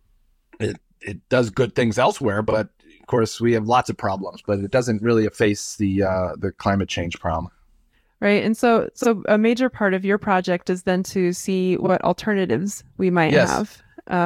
It, it does good things elsewhere, but of course we have lots of problems. But it doesn't really face the uh, the climate change problem right and so so a major part of your project is then to see what alternatives we might yes. have um,